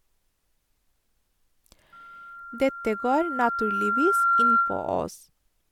Dette går naturligvis innpå oss.